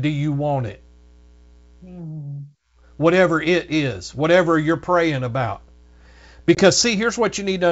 do you want it? Hmm. Whatever it is, whatever you're praying about. Because, see, here's what you need to